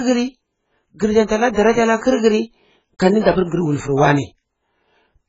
giri gir jan ta lar daraja la kir giri kanndi da pur wulfur wane